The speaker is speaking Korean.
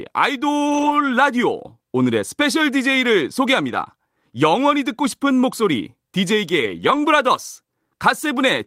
아이돌 라디오 오늘의 스페셜 DJ를 소개합니다. 영원히 듣고 싶은 목소리 DJ계 영브라더스 갓세븐의